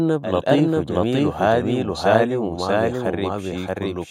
الارنب لطيف و جميل و هادي و مسالم و ما بيخرب